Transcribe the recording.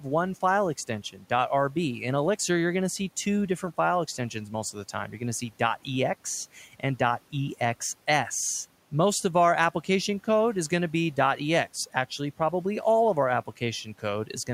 one file extension, .rb. In Elixir, you're going to see two different file extensions most of the time. You're going to see .ex and .exs. Most of our application code is going to be .ex. Actually, probably all of our application code is going